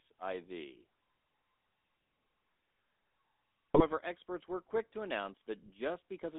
However, experts were quick to announce that just because a